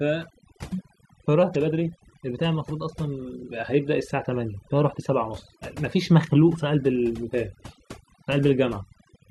ف... فرحت بدري البتاع المفروض اصلا هيبدا الساعه 8 فرحت 7 ونص مفيش مخلوق في قلب البتاع في قلب الجامعه